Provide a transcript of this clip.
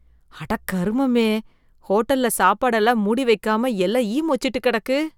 அட கருமமே! ஹோட்டல்ல சாப்பாடெல்லாம் மூடி வைக்காமல் எல்லாம் ஈ மொச்சிட்டு கிடக்கு.